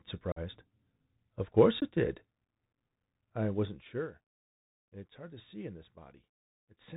surprised. Of course it did. I wasn't sure. It's hard to see in this body. Its